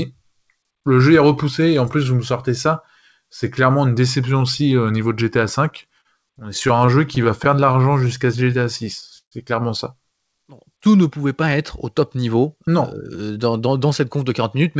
dis, le jeu est repoussé et en plus vous me sortez ça, c'est clairement une déception aussi euh, au niveau de GTA V. On est sur un jeu qui va faire de l'argent jusqu'à GTA VI, c'est clairement ça tout ne pouvait pas être au top niveau euh, dans, cette conf de 40 minutes,